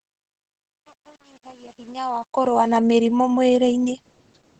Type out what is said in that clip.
Mũkingo ũnyihagia hinya wa kũrũa na mĩrimũ mwĩrĩ-inĩ